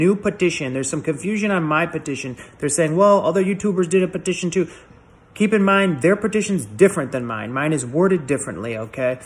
new petition. There's some confusion on my petition. They're saying, well, other YouTubers did a petition too. Keep in mind, their petition's different than mine. Mine is worded differently, okay?